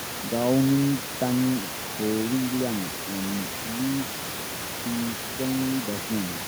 Gao Ning Tan Howe Liang and Lee Ti Seng Desmond